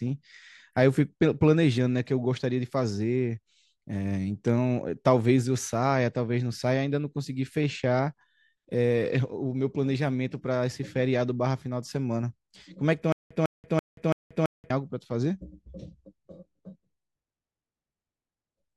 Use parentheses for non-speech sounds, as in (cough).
assim. Aí eu fico planejando, né, que eu gostaria de fazer. É, então, eh, talvez eu saia, talvez não saia. Ainda não consegui fechar, eh, (laughs) o meu planejamento para esse feriado barra final de semana. Como é que estão algo para tu fazer?